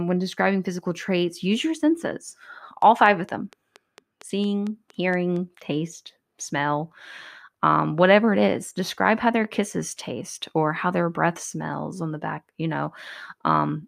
when describing physical traits, use your senses all five of them seeing, hearing, taste, smell, um, whatever it is. Describe how their kisses taste or how their breath smells on the back, you know, um,